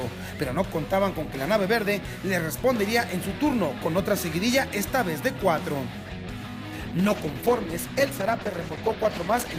pero no contaban con que la nave verde le respondería en su turno con otra seguidilla, esta vez de cuatro. No conformes, el Zarape remolcó cuatro más en